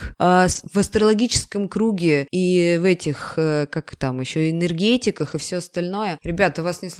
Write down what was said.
э, в астрологическом круге круге и в этих, э, как там, еще энергетиках и все остальное. Ребята, у вас не